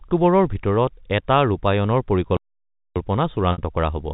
অক্টোবৰৰ ভিতৰত এটা ৰূপায়ণৰ পৰিকল্পনা চূড়ান্ত কৰা হ’ব।